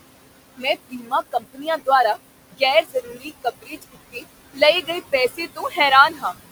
ਮੈਂ ਬੀਮਾ ਕੰਪਨੀਆਂ ਦੁਆਰਾ ਗ਼ੈਰ ਜਰੂਰੀ ਕਵਰੇਜ ਉੱਤੇ ਲਏ ਗਏ ਪੈਸੇ ਤੋਂ ਹੈਰਾਨ ਹਾਂ।